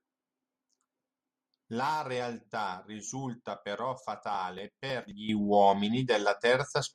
La realtà risulta però fatale per gli uomini della terza